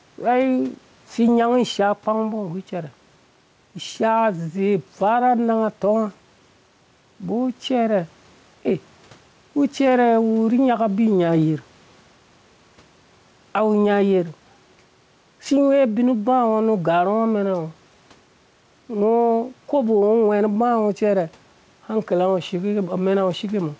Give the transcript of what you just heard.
aisi nyanyi ishaa kpangu mbɔ nggu icɛrɛ ishaa azei fara anang tɔnga bɔr cɛrɛ a wu cɛrɛ whurhi nyaka bi nya yer awu nya yerh si gwhe ubin nu uba ngɔ nu garungɔ amɛn ngɔ ngɔ kobo ngɔ gwhɛ nu uba ngɔ cɛrɛ hankala ngol shike amɛna ngɔ shike mɔ